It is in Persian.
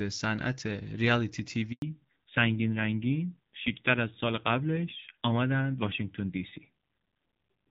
صنعت ریالیتی تیوی سنگین رنگین شیکتر از سال قبلش آمدند واشنگتن دی سی